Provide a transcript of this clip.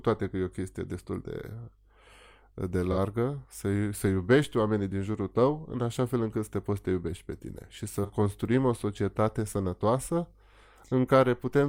toate că e o chestie destul de, de largă, să, să iubești oamenii din jurul tău în așa fel încât să te poți să te iubești pe tine și să construim o societate sănătoasă în care putem